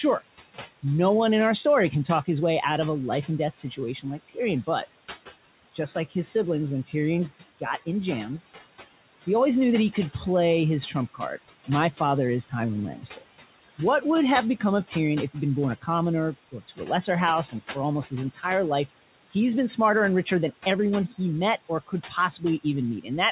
sure. No one in our story can talk his way out of a life and death situation like Tyrion, but just like his siblings, when Tyrion got in jams, he always knew that he could play his trump card. My father is Tywin Lannister. What would have become of Tyrion if he'd been born a commoner or to a lesser house and for almost his entire life? He's been smarter and richer than everyone he met or could possibly even meet. In that